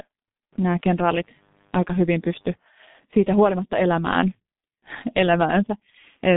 nämä kenraalit aika hyvin pysty siitä huolimatta elämään elämäänsä. Et,